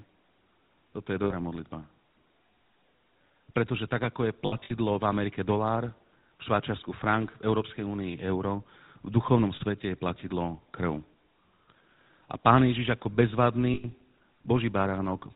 toto je dobrá modlitba. Pretože tak, ako je platidlo v Amerike dolár, v Šváčarsku frank, v Európskej únii euro, v duchovnom svete je platidlo krv. A pán Ježiš ako bezvadný Boží baránok